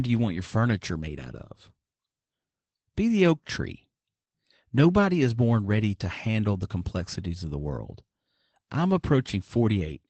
do you want your furniture made out of? Be the oak tree. Nobody is born ready to handle the complexities of the world. I'm approaching 48